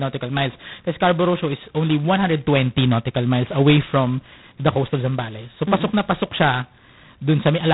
nautical miles. Kasi Scarborough is only 120 nautical miles away from the coast of Zambales. So, pasok mm-hmm. na pasok siya dun sa may